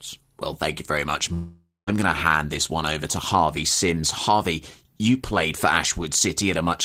Well, thank you very much, I'm going to hand this one over to Harvey Simms. Harvey, you played for Ashwood City at a much